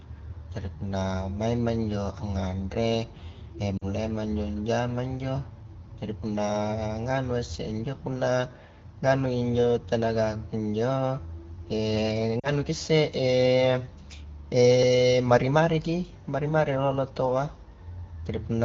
jari punna maingma injo anganre mulaima injo njama injo jadi punna nganui isse injo punna nganui injo tenagaku injo nganuki isse mari-mariki mari-mari rolo taua jadi punna